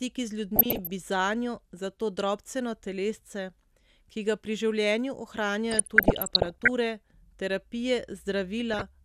stiki z ljudmi bi zanjo, za to drobceno telesce, ki ga pri življenju ohranjajo tudi aparature, terapije, zdravila,